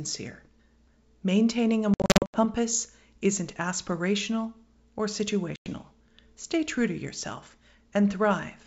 insincere. Maintaining a moral compass isn't aspirational or situational. Stay true to yourself and thrive